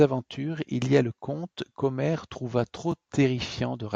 aventures il y a le conte qu'Homère trouva trop terrifiant de